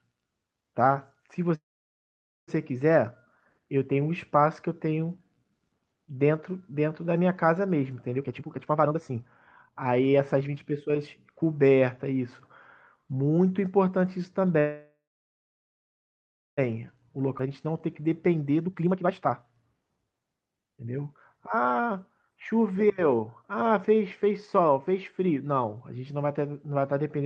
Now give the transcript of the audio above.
tá? Se você quiser, eu tenho um espaço que eu tenho dentro dentro da minha casa mesmo, entendeu? Que é tipo, que é tipo uma varanda assim. Aí essas 20 pessoas coberta isso. Muito importante isso também. O local a gente não ter que depender do clima que vai estar, entendeu? Ah, choveu. Ah, fez fez sol, fez frio. Não, a gente não vai ter, não vai estar dependendo